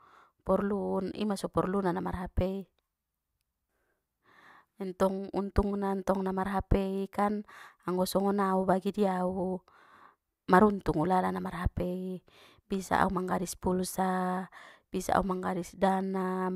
porlu ima so porluna namar hapei, tentong untungna ntong namar hapei kan anggo songon au bage di au maruntung ulala na marhapei bisa au manggadis pulsa bisa au manggadis dana